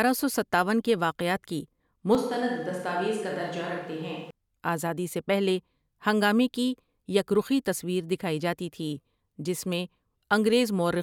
سو ستاون کے واقعات کی مستند دستاویز کا درجہ رکھتے ہیں آزادی سے پہلے ہنگامے کی یک رخی تصویر دکھائی جاتی تھی جس میں انگریز مورخوں